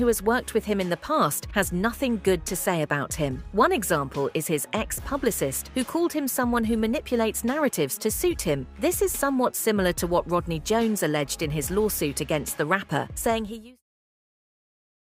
has worked with him in the past has nothing good to say about him. One example is his ex-publicist, who called him someone who manipulates narratives to suit him. This is somewhat similar to what Rodney Jones alleged in his lawsuit against the rapper, saying he used to associate himself